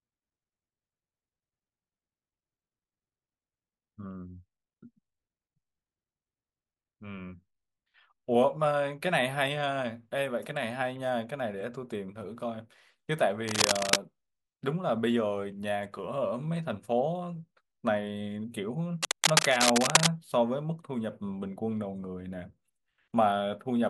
ừ. ừ. Ủa mà cái này hay ha Ê vậy cái này hay nha Cái này để tôi tìm thử coi Chứ tại vì ờ, đúng là bây giờ nhà cửa ở mấy thành phố này kiểu nó cao quá so với mức thu nhập bình quân đầu người nè Mà thu nhập